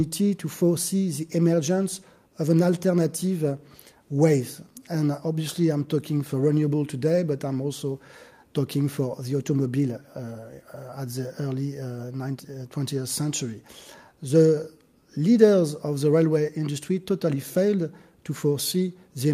to foresee the emergence of an alternative uh, ways. And obviously, I'm talking for renewable today, but I'm also talking for the automobile uh, at the early 19th, uh, 20th uh, century. The leaders of the railway industry totally failed to foresee the